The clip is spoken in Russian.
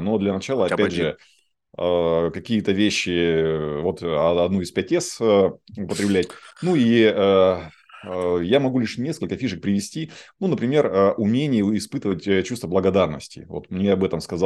для начала, опять же, какие-то вещи, э, вот одну из 5С э, употреблять. Ну и Э, я могу лишь несколько фишек привести. Ну, например, э, умение испытывать э, чувство благодарности. Вот мне об этом сказал